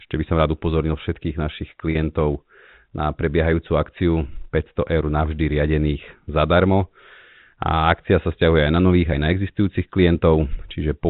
ešte by som rád upozornil všetkých našich klientov na prebiehajúcu akciu 500 eur navždy riadených zadarmo. A akcia sa stiahuje aj na nových, aj na existujúcich klientov, čiže